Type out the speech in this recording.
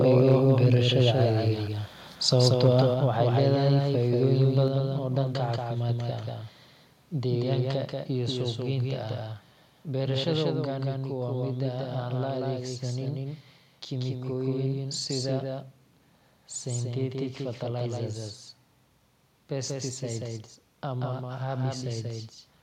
loo eego beerashada caadiga ah, sababtoo ah waxay leedahay faa’iidooyin badan oo dhanka caafimaadka, deegaanka, iyo suuqgeynta ah. Beerashada organic waa mid aan la adeegsanin kiimikooyin sida synthetic fertilizers, pesticides, ama herbicides,